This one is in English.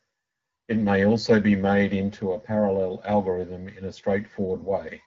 It may also be made into a parallel algorithm in a straightforward way.